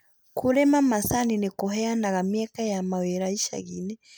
Kũrĩma macani nĩ kũheanaga mĩeke ya mawĩra ishagiinĩ